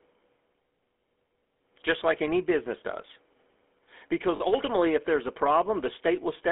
Just like any business does. Because ultimately, if there's a problem, the state will step